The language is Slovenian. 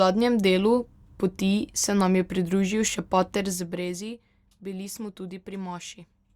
zadnjem delu poti se nam je pridružil še pater z Brezij, bili smo tudi pri maši.